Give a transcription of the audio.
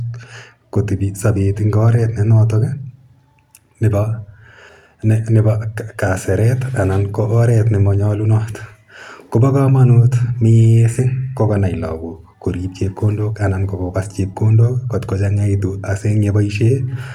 kotepi sapet eng' oret ne notok nepa kaseret anan ko oret ne manyalunot. Ko pa kamanut missing' ko kanai lagok korip chepkondok anan ko kopas chepkondok kot kochag'aitu asi ang' ye chang'a